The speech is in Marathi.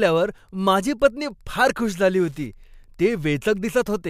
माझी पत्नी फार खुश झाली होती. ते वेचक दिसत होते!